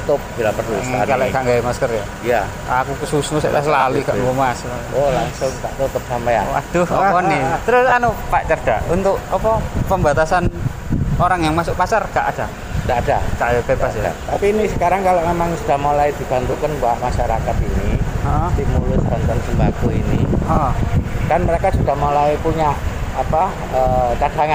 tutup bila perlu hmm, kalau kan gak masker ya iya aku kesusnu saya selalu gak mau mas oh langsung tak tutup sampai ya waduh apa nih terus anu Pak Cerda untuk apa pembatasan orang yang masuk pasar gak ada gak ada gak bebas ya? gak ada. ya tapi ini sekarang kalau memang sudah mulai dibantukan buat masyarakat ini ha? stimulus bantuan sembako ini ha? kan mereka sudah mulai punya apa eh, cadangan